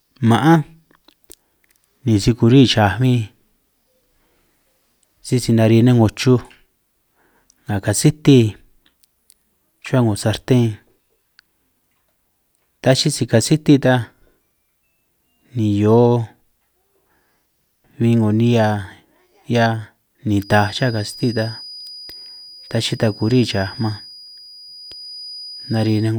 Ma'ánj ni si kuri chaj bin sisi nari nej 'ngo chuj nga kasiti, rruhua 'ngo sarten ta chi'i si kasiti ta ni hio bin 'ngo nihia 'hia, ni taj cha kasiti ta ta chi'i ta kuri chaj man, nari nej